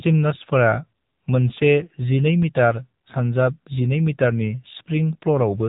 जिम्नास्टफोरा मोनसे 12 मिटार x 12 मिटारनि स्प्रिं फ्ल'रावबो